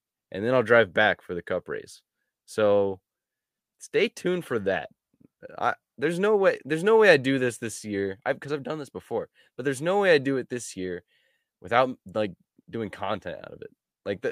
and then I'll drive back for the Cup race. So stay tuned for that. I, there's no way there's no way I do this this year because I've done this before, but there's no way I do it this year without like doing content out of it. Like that